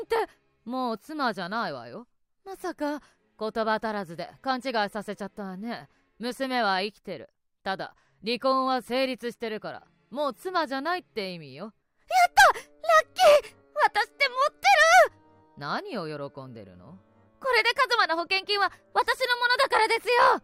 んってもう妻じゃないわよまさか言葉足らずで勘違いさせちゃったわね娘は生きてるただ離婚は成立してるからもう妻じゃないって意味よやったラッキー私って持ってる何を喜んでるのこれでカズマの保険金は私のものだからですよ